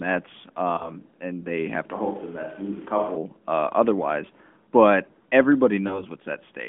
Mets. Um, and they have to hope the Mets lose a couple uh, otherwise. But everybody knows what's at stake.